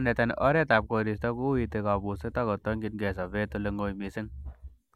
en oretab koristo kouite kabuset ako tokyingei sobet oleng'oi missing.